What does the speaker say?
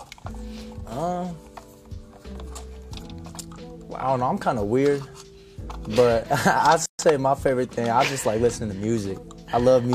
Um. Wow. I don't know. I'm kind of weird, but I'd say my favorite thing. I just like listening to music. I love